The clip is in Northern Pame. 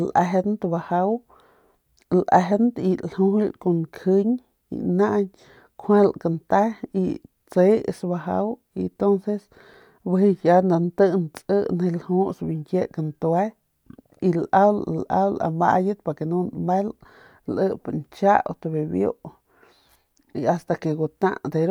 lejeunt bajau y ljujul kun nkjiñ y naañ kjual kante y tses bajau y tonces ya kun nda nti ntsi ya ljus biu nkie kantue y laul laul pa nu nmel y lip nchaut ast ke guta